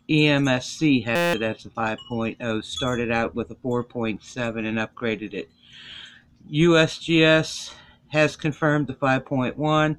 EMSC has it as a 5.0, started out with a 4.7 and upgraded it. USGS has confirmed the 5.1.